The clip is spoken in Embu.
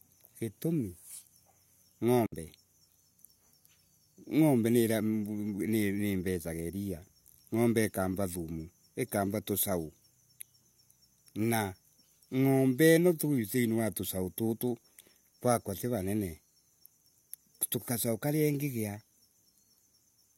Gitumi, ng’ombe ng’ombe ni ni iresage iria, ng’ombe ni ikura thumu, ikara tusau na ng’ombe ino thiini wa tusau tutu rakwa ti ranene; kasau karia ingigia,